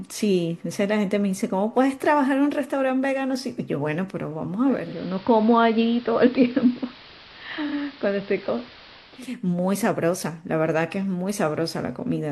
sí, o sea, la gente me dice, ¿cómo puedes trabajar en un restaurante vegano? Sí, yo, bueno, pero vamos a ver, yo no como allí todo el tiempo cuando estoy co- muy sabrosa, la verdad que es muy sabrosa la comida,